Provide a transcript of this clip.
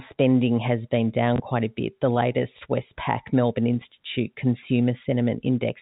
spending has been down quite a bit. The latest Westpac Melbourne Institute Consumer Sentiment Index